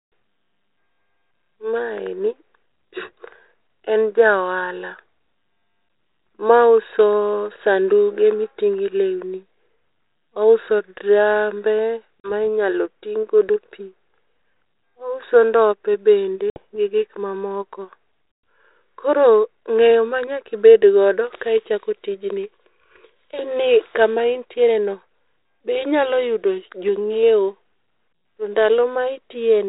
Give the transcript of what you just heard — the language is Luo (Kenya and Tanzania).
Ma eni en ja ohala mauso sanduge miting'e lewni .Ouso drambe ma inyalo ting' godo pii, ouso ndope bende gi gik mamoko . Koro ng'eyo ma nyaki bed godo ka ichako tijni en ni kama intiere no bi inyalo yudo jong'iewo to ndalo ma itiye